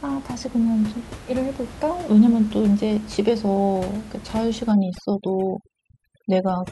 아, 다시 그냥 좀 일을 해볼까? 왜냐면 또 이제 집에서 그 자유 시간이 있어도 내가